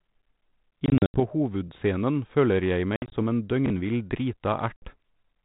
- Inne på Hovudscenen føler jeg meg som en døgnvill, drita ert.